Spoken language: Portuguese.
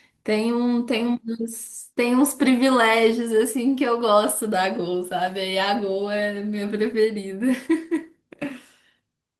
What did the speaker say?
Tem um, tem uns, tem uns privilégios, assim, que eu gosto da Gol, sabe? Aí a Gol é minha preferida.